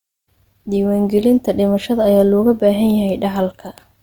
Diiwaangelinta dhimashada ayaa looga baahan yahay dhaxalka.